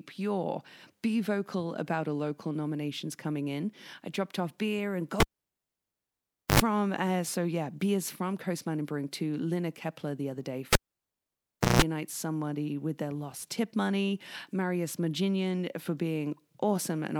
your be vocal about a local nominations coming in. I dropped off beer and goggle from, uh, so yeah, beers from Coast Mountain Brewing to Lina Kepler the other day for reunite somebody with their lost tip money, Marius Maginian for being awesome and